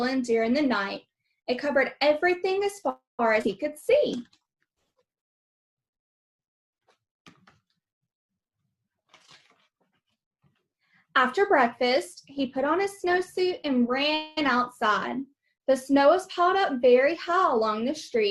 fallen during the night. It covered everything as far as he could see. After breakfast, he put on his snowsuit and ran outside. The snow was piled up very high along the street